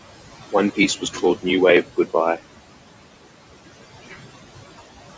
One piece was called "New Wave Goodbye".